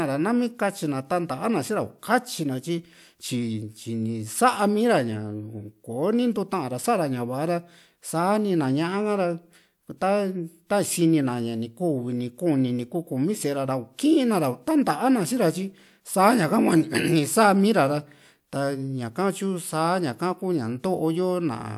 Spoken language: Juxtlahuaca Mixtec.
na nami katyina tantana si´ra ukatyi na tyi tyi tyini sa´a miira ña ko´ni ntuuta ra sa´ra ña va´a ra sani na ñá´a ra ta ta isini na ña ni kuu uvi ni kuu uni nu kuu kumi sée ra ra ni kii nara ni tanta na si´ra tyi sa´a ñaka hua ni samii ra ra taña ka tyu sa´a ñaka kuu ña ntooyo na